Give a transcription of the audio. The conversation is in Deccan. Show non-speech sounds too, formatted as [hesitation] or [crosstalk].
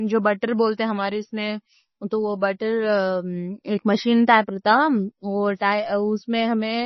بٹر رکھنا ہے۔ ایک مشین ٹائپ رہتا ہے [hesitation] اس میں ہمیں